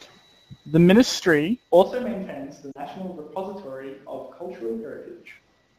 The ministry also maintains the National Repository of Cultural Heritage.